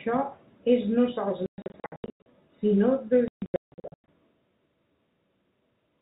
Això és no sols necessari, sinó desitjable.